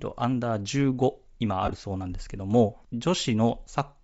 とアンダー15今あるそうなんですけども、女子のサッ